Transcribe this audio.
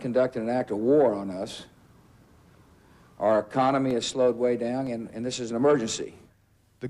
conducted an act of war on us, our economy has slowed way down, and, and this is an emergency. The